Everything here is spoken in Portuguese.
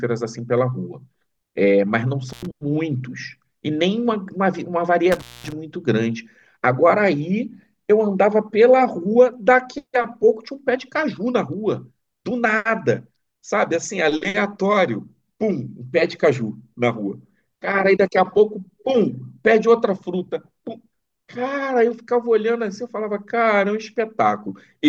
assim pela rua é, mas não são muitos, e nem uma, uma, uma variedade muito grande. Agora aí, eu andava pela rua, daqui a pouco tinha um pé de caju na rua, do nada, sabe? Assim, aleatório, pum, um pé de caju na rua. Cara, aí daqui a pouco, pum, pé de outra fruta, pum. Cara, eu ficava olhando assim, eu falava, cara, é um espetáculo.